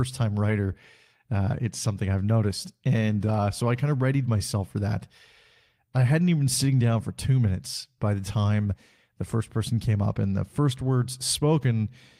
time writer, uh, it's something I've noticed. And uh, so I kind of readied myself for that. I hadn't even been sitting down for two minutes by the time the first person came up, and the first words spoken